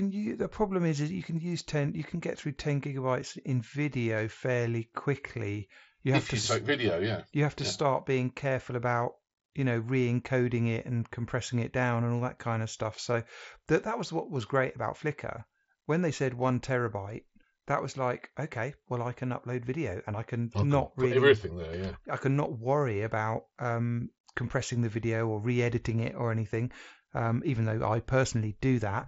Use, the problem is, is you can use ten. You can get through ten gigabytes in video fairly quickly. You have if to you take video, yeah. You have to yeah. start being careful about you know, re-encoding it and compressing it down and all that kind of stuff. So that that was what was great about Flickr. When they said one terabyte, that was like, okay, well, I can upload video and I can not really everything there. Yeah, I can not worry about um, compressing the video or re-editing it or anything. Um, even though I personally do that